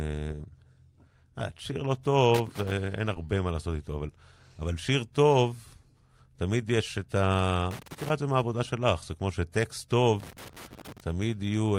אה, שיר לא טוב, אין הרבה מה לעשות איתו, אבל, אבל שיר טוב, תמיד יש את ה... את מכירה את זה מהעבודה שלך, זה כמו שטקסט טוב, תמיד יהיו